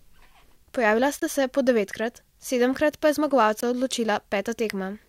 Pojavila sta se po devetkrat, sedemkrat pa je zmagovalca odločila peta tekma.